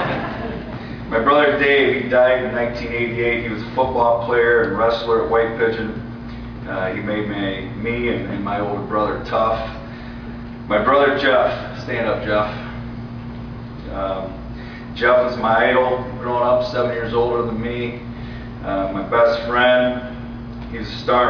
My brother Dave, he died in 1988. He was a football player and wrestler at White Pigeon. Uh, he made me, me and, and my older brother tough. My brother Jeff, stand up Jeff. Um, Jeff was my idol growing up, seven years older than me. Uh, my best friend, he was a star